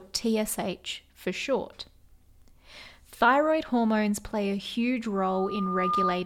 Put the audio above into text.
TSH for short. Thyroid hormones play a huge role in regulating